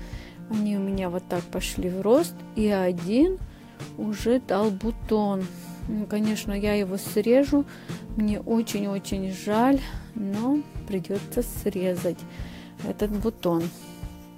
они у меня вот так пошли в рост. И один уже дал бутон. Конечно, я его срежу. Мне очень-очень жаль, но придется срезать этот бутон.